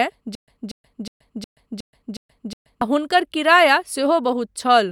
हुनकर किराया सेहो बहुत छल।